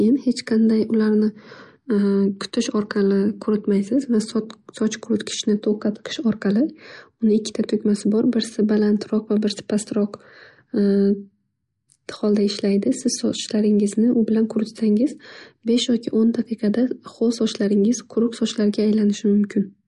keyin ularni hech qanday kutish orqali quritmaysiz. Soch quritgichni tokga tiqish orqali uning ikkita tugmasi bor birsi balandroq va birsi pastroq holda ishlaydi. Siz sochlaringizni u bilan quritsangiz besh yoki o'n daqiqada xo'l sochlaringiz quruq sochlarga aylanishi mumkin.